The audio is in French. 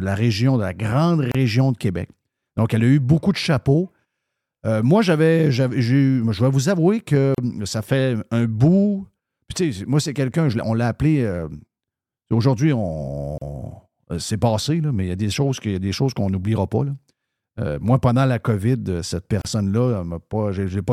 la région, de la grande région de Québec. Donc, elle a eu beaucoup de chapeaux. moi, j'avais, je vais vous avouer que ça fait un bout. moi, c'est quelqu'un, on l'a appelé. aujourd'hui, on, c'est passé, mais il y a des choses, des choses qu'on n'oubliera pas. moi, pendant la COVID, cette personne-là, je ne l'ai pas